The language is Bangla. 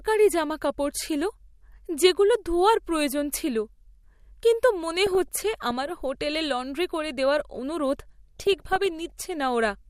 দরকারি জামাকাপড় ছিল যেগুলো ধোয়ার প্রয়োজন ছিল, কিন্তু মনে হচ্ছে আমার হোটেলে লন্ড্রি করে দেওয়ার অনুরোধ ঠিকভাবে নিচ্ছে না ওরা,